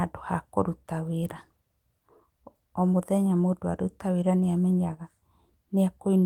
handũ ha kũruta wĩra, o mũthenya mũndũ rĩrĩa akũruta wĩra nĩ amenyaga nĩ akũinũka